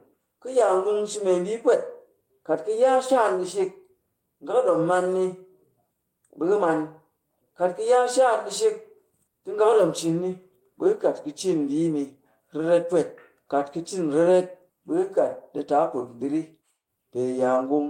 Ka yaa ngung shi membii pwet. Kat ka yaa shaan ɗi shik, nga kɨ ɗom man ni, ɓe ka man. Kat ka yaa shaan ɗi shik, ti nga kɨ ɗom cin ni, ɓe ka kat ka cin mbii ni riret pwet. Kat ka cin riret, ɓe ka kat ɗi taa put ndirih. Pee yaa ngung